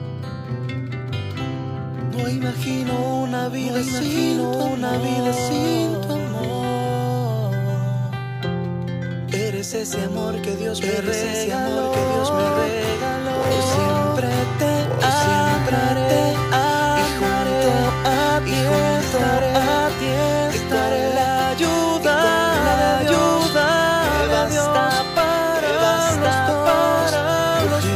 No imagino una vida sin tu amor. Eres ese amor que Dios me regaló. Por siempre te amaré y a ti estaré y con la ayuda de Dios que basta para los